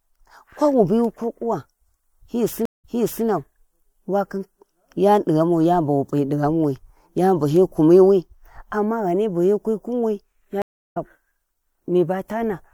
ko wu biwu kokuwa hi sinau wakhin yani di ghamwi yani bu hi kanwi auna gani bu hi kwi kumwi ghani hi kwi kunwi ya tsighuwi